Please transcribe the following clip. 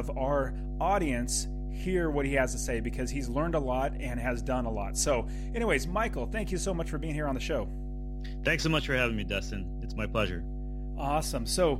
our audience hear what he has to say because he's learned a lot and has done a lot. So, anyways, Michael, thank you so much for being here on the show. Thanks so much for having me, Dustin. It's my pleasure. Awesome. So,